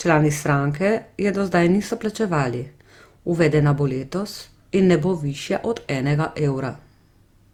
Člani stranke je do zdaj niso plačevali, uvedena bo letos in ne bo višja od enega evra.